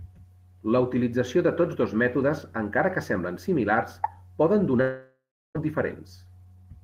La utilització de tots dos mètodes, encara que semblen similars, poden donar molt diferents.